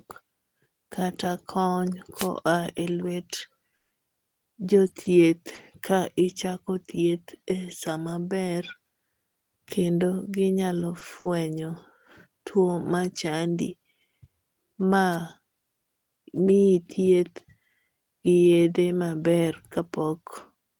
kata kony ko a e lwet jo thieth ka ichako thieth e sama ber kendo ginyalo fwenyo tuo machandi ma miyi thith gi yedhe maber kapok